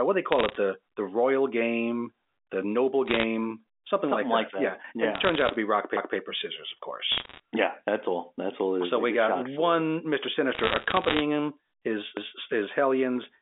what they call it the the royal game, the noble game, something, something like, that. Like that. Yeah. yeah. it turns out to be rock paper scissors, of course. Yeah, that's all. That's all. So we got one Mr. Sinister accompanying him, his his hellions,